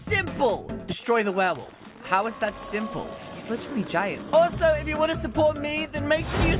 simple. Destroy the werewolf. How is that simple? He's literally giant. Also, if you want to support me, then make sure you